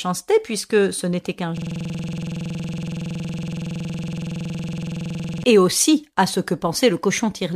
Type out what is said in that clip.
méchanceté puisque ce n'était qu'un et aussi à ce que pensait le cochon